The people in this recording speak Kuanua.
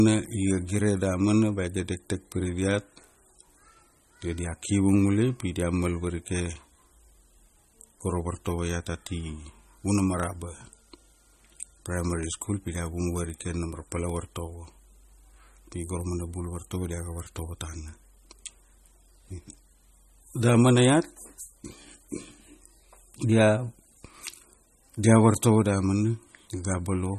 iga gire damana ba iga dek dek pire diat, io dia kivung mulai pi dia mal varike, go ra vartovo iat ati Vunamaraba Primary School pia dia vung varike nam ra pal na vartovo. Pi go ra mana bul vartovo dia ga vartovo tana. Damana iat, dia, dia varto damana iga bolo